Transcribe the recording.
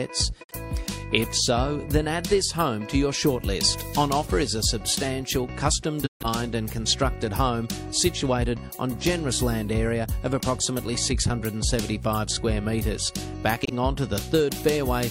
pets? If so, then add this home to your shortlist. On offer is a substantial, custom designed and constructed home situated on generous land area of approximately 675 square metres, backing onto the third fairway